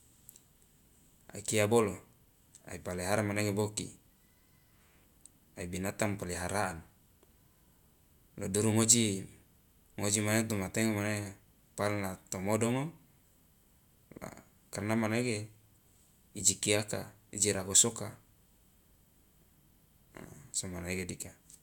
ai kia bolo ai palihara manege boki ai binatang peliharaan lo duru ngoji ngoji mane tomatengo mane paling la tomodongo karna manege ijikiaka iji ragosoka a somanege dika.